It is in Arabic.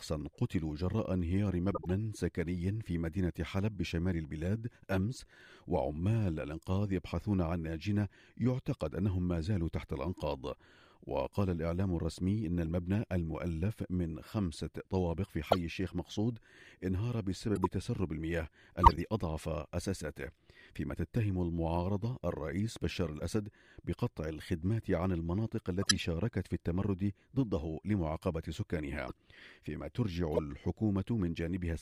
شخصا قتلوا جراء انهيار مبنى سكني في مدينة حلب بشمال البلاد أمس وعمال الإنقاذ يبحثون عن ناجين يعتقد أنهم ما زالوا تحت الأنقاض وقال الإعلام الرسمي إن المبنى المؤلف من خمسة طوابق في حي الشيخ مقصود انهار بسبب تسرب المياه الذي أضعف أساساته فيما تتهم المعارضة الرئيس بشار الأسد بقطع الخدمات عن المناطق التي شاركت في التمرد ضده لمعاقبة سكانها فيما ترجع الحكومة من جانبها